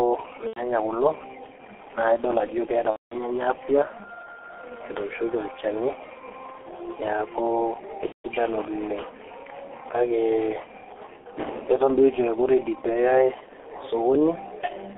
irnyanya